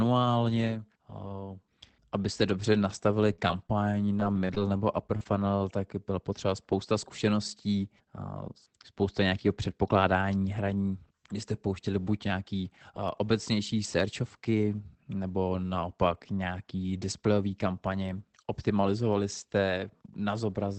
manuálně, abyste dobře nastavili kampaň na middle nebo upper funnel, tak bylo potřeba spousta zkušeností, spousta nějakého předpokládání, hraní, kdy jste pouštěli buď nějaký obecnější searchovky, nebo naopak nějaký displejový kampaně, optimalizovali jste na zobrazení